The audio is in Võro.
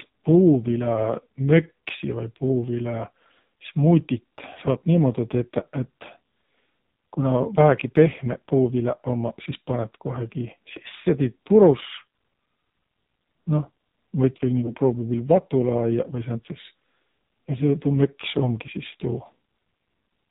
puuvilämöksi vai puuviläsmuutit saat niimuudu tetäq, et ku nä vähägi pehmeq puuviläq ummaq, sis panõt kohegi sisse, tiit purus, noh, võit viil nigu pruuviq viil vatulõ ajjaq vai sääntses ja tuu möks umgi sis tuu.